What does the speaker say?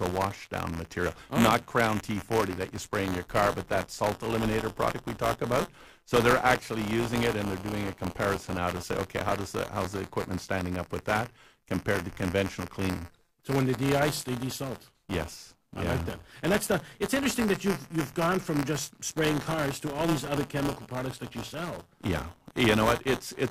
a washdown material. Oh. Not Krown T40 that you spray in your car, but that salt eliminator product we talk about. So they're actually using it and they're doing a comparison now to say, okay, how does the how's the equipment standing up with that compared to conventional cleaning? So when they de-ice, they desalt. Yes. I yeah. like that. And that's the it's interesting that you've you've gone from just spraying cars to all these other chemical products that you sell. Yeah. You know what? it's it's